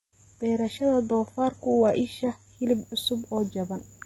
Beerashada doofaarku waa isha hilib cusub oo jaban.